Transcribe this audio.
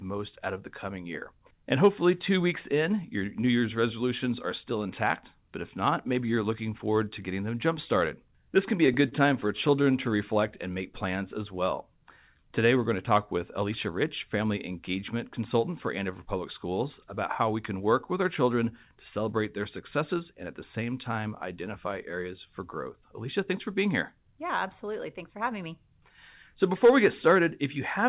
most out of the coming year. And hopefully, two weeks in, your New Year's resolutions are still intact, but if not, maybe you're looking forward to getting them jump started. This can be a good time for children to reflect and make plans as well. Today, we're going to talk with Alicia Rich, Family Engagement Consultant for Andover Public Schools, about how we can work with our children to celebrate their successes and at the same time identify areas for growth. Alicia, thanks for being here. Yeah, absolutely. Thanks for having me. So, before we get started, if you haven't